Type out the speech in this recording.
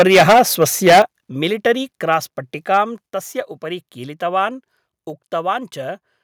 स्वस्य मिलिटरिक्रास्पट्टिकां तस्य उपरि कीलितवान् उक्तवान् च